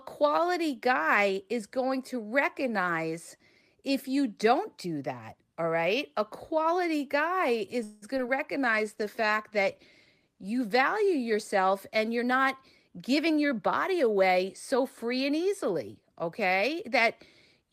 quality guy is going to recognize if you don't do that. All right. A quality guy is going to recognize the fact that you value yourself and you're not giving your body away so free and easily, okay? That,